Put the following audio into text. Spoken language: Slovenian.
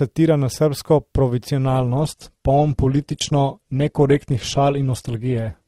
satira na srbsko provincialnost, poln politično nekorektnih šal in nostalgije.